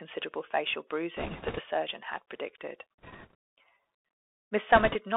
considerable facial bruising that the surgeon had predicted. Miss Summer did